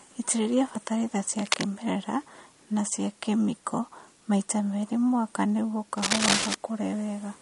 Itĩrĩria bataraitha cia kĩmerera na cia kĩmĩko maita merĩ mwaka nĩguo kahũa gakũre wega